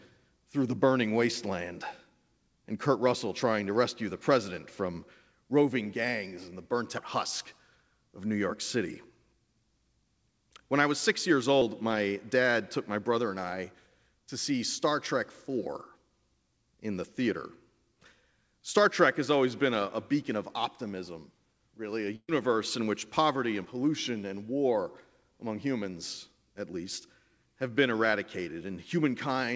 through the burning wasteland, and Kurt Russell trying to rescue the president from roving gangs and the burnt out husk of New York City. When I was six years old, my dad took my brother and I to see Star Trek IV in the theater. Star Trek has always been a, a beacon of optimism really, a universe in which poverty and pollution and war, among humans at least, have been eradicated, and humankind